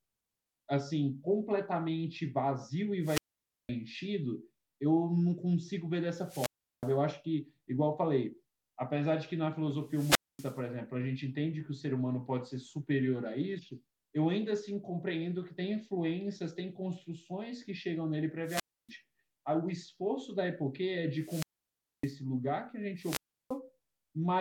assim, completamente vazio e preenchido, eu não consigo ver dessa Eu acho que, igual eu falei, apesar de que na filosofia exemplo, a gente entende que o ser humano pode ser superior a isso, eu ainda assim compreendo que tem influências, tem construções que chegam nele previamente. Ah, O esforço da Epoquê é de esse lugar que a gente mas